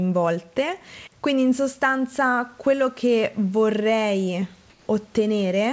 coinvolte. Quindi in sostanza quello che vorrei ottenere